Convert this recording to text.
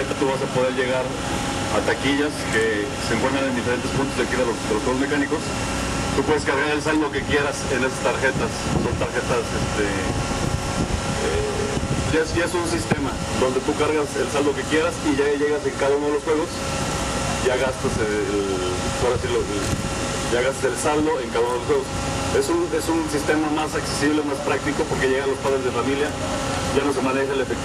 tú vas a poder llegar a taquillas que se encuentran en diferentes puntos de aquí de los, productores mecánicos. Tú puedes cargar el saldo que quieras en esas tarjetas. Son tarjetas este, eh, ya es, un sistema donde tú cargas el saldo que quieras y ya llegas en cada uno de los juegos, ya el, ya gastas el saldo en cada uno de los juegos. Es un, sistema más accesible, más práctico porque llegan los padres de familia, ya no se maneja el efectivo,